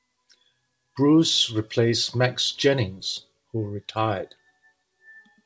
Bruce replaced Max Jennings, who retired.